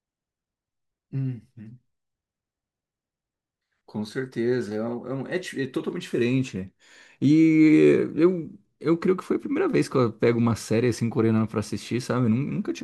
Hum. Com certeza, é, um- é, um- é di- é totalmente diferente. E eu, eu creio que foi a primeira vez que eu pego uma série assim coreana pra assistir, sabe? Nun- Nunca tinha